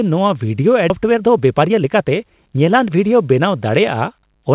ᱱᱚᱶᱟ video software ᱫᱚ ᱵᱮᱯᱟᱨᱤᱭᱟᱹ ᱞᱮᱠᱟᱛᱮ ᱧᱮᱞᱟᱱ ᱵᱷᱤᱰᱤᱭᱳ ᱵᱮᱱᱟᱣ ᱫᱟᱲᱮᱹᱭᱟᱜᱼᱟ,